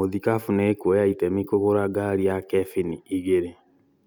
mũthikabu nĩ ĩkuoya itemi kũgũra ngari ya kebini igĩrĩ